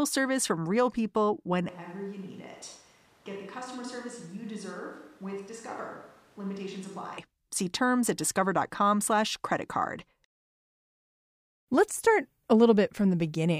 service from real people whenever you need it. Get the customer service you deserve with Discover. Limitations apply. See terms at discover.com/slash credit card. Let's start a little bit from the beginning